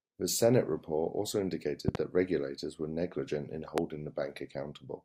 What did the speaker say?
The Senate report also indicated that regulators were negligent in holding the bank accountable.